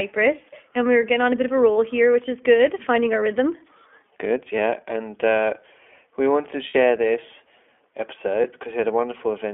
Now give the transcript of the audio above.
Cyprus, and we're getting on a bit of a roll here, which is good, finding our rhythm. Good, yeah. And uh, we wanted to share this episode because we had a wonderful